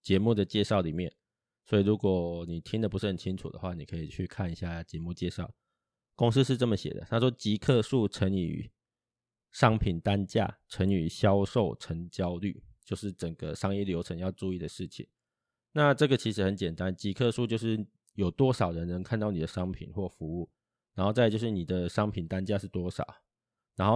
节目的介绍里面，所以如果你听的不是很清楚的话，你可以去看一下节目介绍。公式是这么写的，他说：，即客数乘以商品单价乘以销售成交率。就是整个商业流程要注意的事情。那这个其实很简单，几克数就是有多少人能看到你的商品或服务，然后再就是你的商品单价是多少。然后